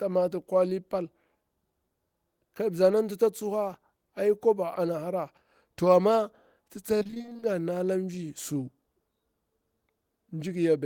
mati kwali pal, kai mzanani tita tsuhwa ai kwaba ana hara to amma tita rinka nala mji su, mji ƙi